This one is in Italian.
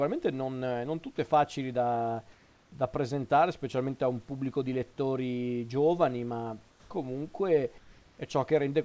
sicuramente non, non tutte facili da, da presentare, specialmente a un pubblico di lettori giovani, ma comunque è ciò che rende